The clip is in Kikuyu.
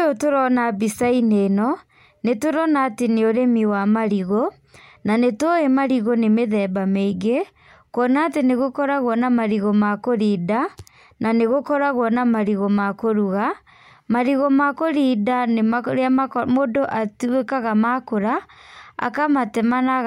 ũyũ tũrona mbicainĩ ĩno, nĩturona atĩ nĩ ũrĩmi wa marigũ, na nĩtuĩ marigũ nĩ mĩthemba mĩingĩ, kuona atĩ nĩgũkoragwo na marigũ ma kũrinda, na nĩgũkoragwo na marigũ ma kũruga, marigũ ma kũrinda nĩmarĩa mũndũ atuĩkaga makũra, akamatema na